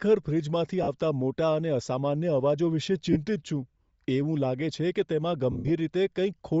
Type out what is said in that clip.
ફ્રિજમાંથી આવતા મોટા અને અસામાન્ય અવાજો વિશે ચિંતિત છું, એવું લાગે છે કે તેમાં ગંભીર રીતે કંઈક